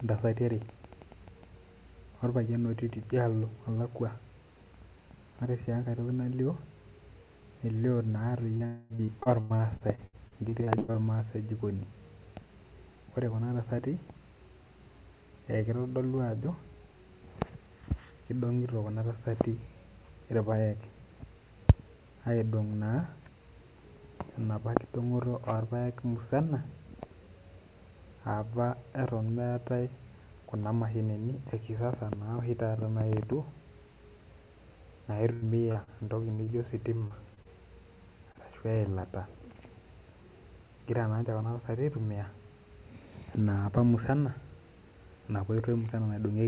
ntasati are orpayian ogira aitashe tidialo nalakwa ,ore enkae toki nalio elio naa enkaji ormaasae ekiti aji ormaasai jikoni ,ore Kuna tasati kitodolu ajo kidongito kuna tasati irpaek aidong naa enapa kidongito orpaek musana apa eton meetae Kuna mashini oshi taata ekisasa naetuo naitumiyae entoki naijo ositima ashu eilata. egira naa ninche kuna tasati aitumiyia enapake oitoi musana naidongieki